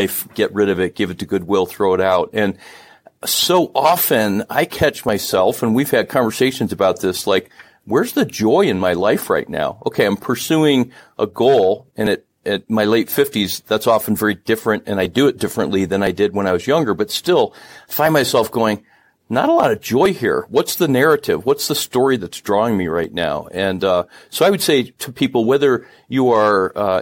life, get rid of it, give it to Goodwill, throw it out. And so often I catch myself, and we've had conversations about this, like, where's the joy in my life right now? Okay, I'm pursuing a goal, and at, at my late 50s, that's often very different, and I do it differently than I did when I was younger, but still I find myself going, not a lot of joy here. What's the narrative? What's the story that's drawing me right now? And uh, so I would say to people, whether you are uh,